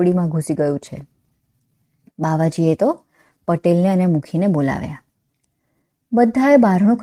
ઝૂંપડીમાં ઘૂસી ગયું છે બાવાજીએ તો પટેલને અને મુખીને બોલાવ્યા બધાએ બહારણું